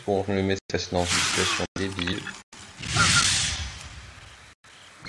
pour le mettre dans une situation débile.